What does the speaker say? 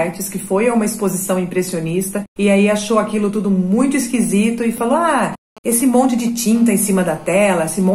artes que foi a uma exposição impressionista e aí achou aquilo tudo muito esquisito e falou: "Ah, esse monte de tinta em cima da tela, esse